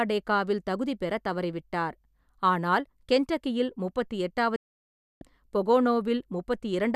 தல்லாடேகாவில் தகுதி பெறத் தவறிவிட்டார், ஆனால் கென்டக்கியில்முப்பத்தி எட்டாவது பொகோனோவில் முப்பத்தி